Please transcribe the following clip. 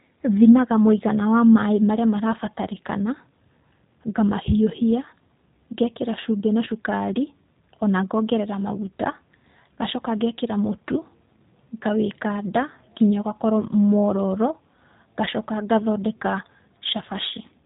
Thimaga mũigana wa maĩ marĩa marabatarĩkana, ngamahiũhia, ngekĩra cumbĩ na cukari, ona ngongerera maguta, ngacoka ngekĩra mũtu, ngawĩkanda nginya ũgakorwo mwororo, ngacoka ngathondeka cabaci.